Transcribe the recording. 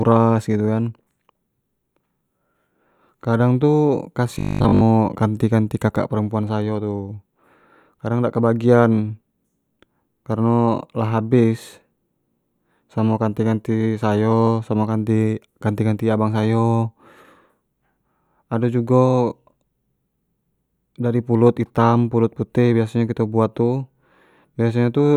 buras gitu kan kadang tu kasian samo kanti kanti perempuan kakak kakak perempuan sayo tu, kadang dak kebagian kareno lah habis samo kanti kanti sayo, samo kanti kanti abang sayo, ado jugo dari pulut itam, pulut putih biaso nyo kito buat tu, biaso nyo tu